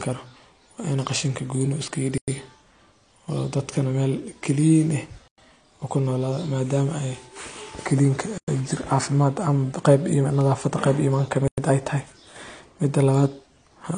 Waa inay qashinka meel gooni ah iska dhigaan oo dadka meel nadiif ah ku noolaadaan. Maadaama nadiifnimadu ugu jirto caafimaadka ama nadaafadda, qeyb iminka kamid ah ay tahay. Midda labaad waxaan